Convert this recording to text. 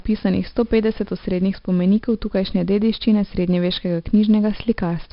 opisanih sto petdeset osrednjih spomenikov tukajšnje dediščine srednjeveškega knjižnega slikarstva.